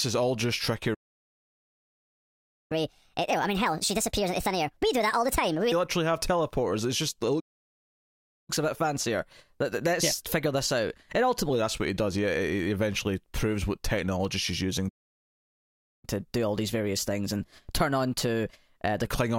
is all just trickery. It, you know, I mean, hell, she disappears into thin air. We do that all the time. We literally have teleporters. It's just it looks a bit fancier. Let, us yeah. figure this out. And ultimately, that's what he does. Yeah, he, he eventually proves what technology she's using to do all these various things and turn on to uh, the Klingons'